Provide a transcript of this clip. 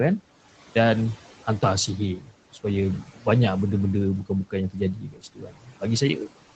kan dan hantar sihir supaya banyak benda-benda bukan-bukan yang terjadi kat situ kan bagi saya